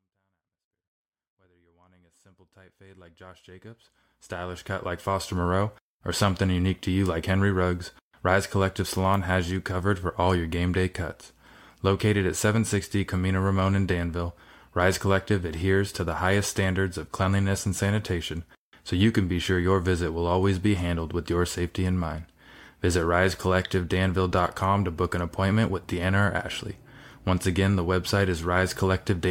hometown atmosphere. Whether you're wanting a simple tight fade like Josh Jacobs, stylish cut like Foster Moreau, or something unique to you like Henry Ruggs, Rise Collective Salon has you covered for all your game day cuts. Located at 760 Camino Ramon in Danville, Rise Collective adheres to the highest standards of cleanliness and sanitation so you can be sure your visit will always be handled with your safety in mind. Visit risecollectivedanville.com to book an appointment with Deanna or Ashley. Once again, the website is risecollectivedanville.com.